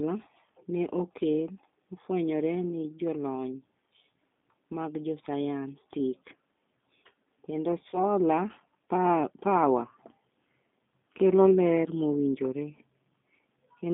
ne okel ofwenyore ni jolony mag jo sayans tik, kendo solar power kelo ler mowinjore kendo